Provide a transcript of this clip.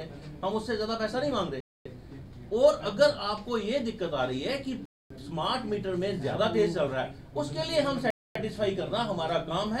हैं हम उससे ज्यादा पैसा नहीं मांग रहे और अगर आपको ये दिक्कत आ रही है कि स्मार्ट मीटर में ज्यादा तेज चल रहा है उसके लिए हम सेटिस्फाई करना हमारा काम है